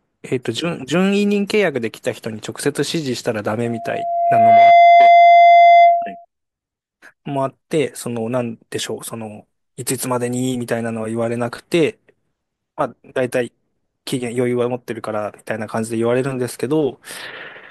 えーっと、準、準委任契約で来た人に直接指示したらダメみたいなのもあって、はいもあって、その、なんでしょう、その、いついつまでにみたいなのは言われなくて、まあ、大体期限余裕は持ってるからみたいな感じで言われるんですけど、